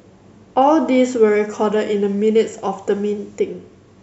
all these were recorded in the minutes of the meeting